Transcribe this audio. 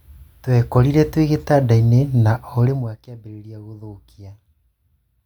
Twekorire twĩ gĩtanda-inĩ na o rĩmwe akĩambĩrĩria gũthũkia.